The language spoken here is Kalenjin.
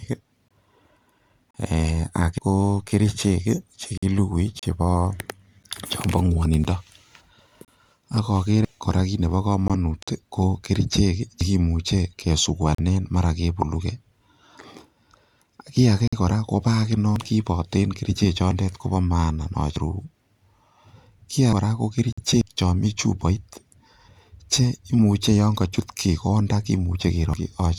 Age ko kerichek chekilugui chebo, chombo ngwanindo. Ak agere kora kit nebo kamanut ko kerichek chekimuche kesuguanen mara kebuluge. Kiy age kora ko baginon kiiboten kerichechondet kobo maana nocheru. Kiy kora ko kerichek chomi chuboit che imuche yon kochut kit konda kimuche kerongyi